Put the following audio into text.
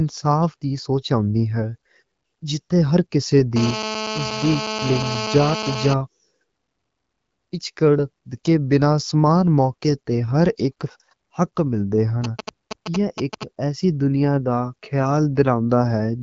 اِنصاف دی سوچ آؤندی ہے۔ جتھے ہر کسے دی اُس دی لِنگ، جات جاں پچھوکڑ کے بِنا سمان موقعے تے ہر اک حق مل دے ہن۔ ایہ اک ایسی دنیا دا خیال دِلاندا ہے۔